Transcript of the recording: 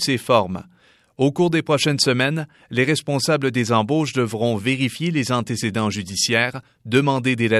ses formes. Au cours des prochaines semaines, les responsables des embauches devront vérifier les antécédents judiciaires, demander des